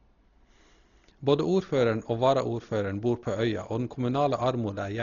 Både ordføreren og varaordføreren bor på øya, og den kommunale armod er